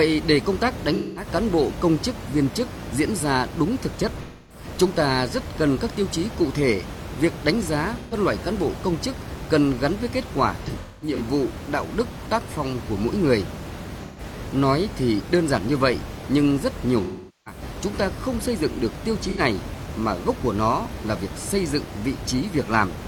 Vậy để công tác đánh cán bộ công chức viên chức diễn ra đúng thực chất Chúng ta rất cần các tiêu chí cụ thể, việc đánh giá phân loại cán bộ công chức cần gắn với kết quả thực thi nhiệm vụ, đạo đức, tác phong của mỗi người. Nói thì đơn giản như vậy, nhưng rất nhiều chúng ta không xây dựng được tiêu này mà gốc của nó là việc xây dựng vị trí việc làm.